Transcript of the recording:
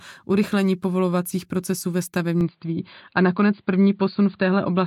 urychlení povolovacích procesů ve stavebnictví. A nakonec první posun v téhle oblasti